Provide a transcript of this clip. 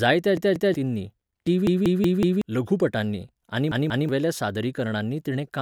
जायत्या जायरातींनी, टीव्ही शोंनी, लघुपटांनी आनी माचयेवेल्या सादरीकरणांनी तिणें